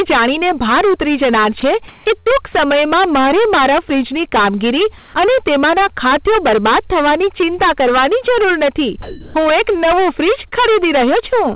જાણીને ભાર ઉતરી જનાર છે કે ટૂંક સમયમાં મારે મારા ફ્રિજની કામગીરી અને તેમાંના ખાદ્યો બરબાદ થવાની ચિંતા કરવાની જરૂર નથી. હું એક નવું ફ્રિજ ખરીદી રહ્યો છું.